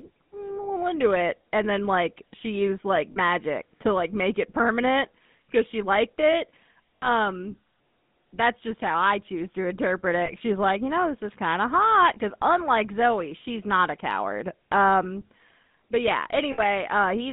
little into it, and then like she used like magic to like make it permanent because she liked it. Um, that's just how I choose to interpret it. She's like, you know, this is kind of hot because unlike Zoe, she's not a coward. Um, but yeah, anyway, uh, he's